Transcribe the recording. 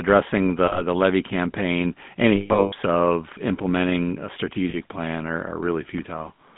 addressing the, the levy campaign, any hopes of implementing a strategic plan are, are really futile.